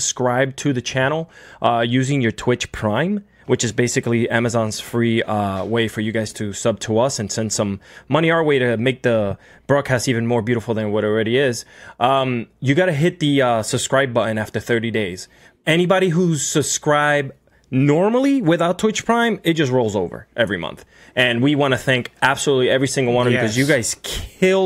subscribed to the channel uh, using your Twitch Prime, which is basically Amazon's free uh, way for you guys to sub to us and send some money our way to make the broadcast even more beautiful than what it already is. Um, you got to hit the uh, subscribe button after 30 days. Anybody who's subscribed normally without Twitch Prime, it just rolls over every month. And we want to thank absolutely every single one of yes. you because you guys killed